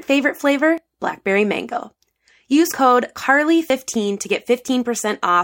favorite flavor, blackberry mango. Use code CARLY15 to get 15% off